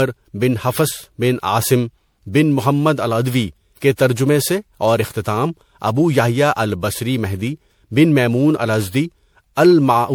بن حفص بن عاصم بن محمد العدوی کے ترجمہ سے اور اختتام ابو یحییٰ البصری مہدی بن میمون الازدی المعولی